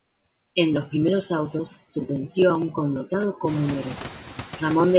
En los primeros autos, sentenció a un connotado comunero, Ramón de